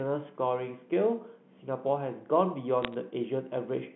scoring scale Singapore has gone beyond the Asian average